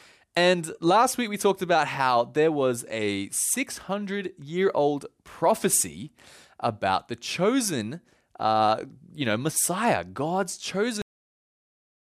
And last week we talked about how there was a 600 year old prophecy about the chosen, uh, you know, Messiah, God's chosen